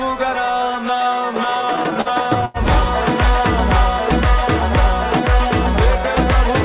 का